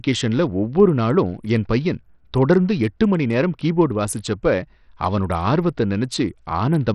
வெகேஷன்ல ஒவ்வொரு நாளும் என் பையன் தொடர்ந்து எட்டு மணி நேரம் கீபோர்ட் வாசிச்சிப்ப அவனோட ஆர்வத்த நெனச்சு ஆனந்தமா